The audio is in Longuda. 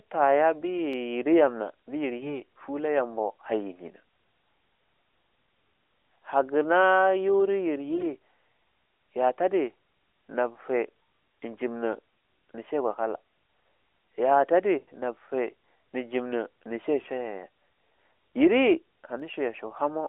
thwaya be yerah yamnah be yer ye fula yamboo haye nyinah. Hagah na yura yerye yatade nab fee eing jimnah, na shaye gwakahla, yathade nab fee ne jimnah na cheshwaya yaye yerah ye hana sho yasho hamo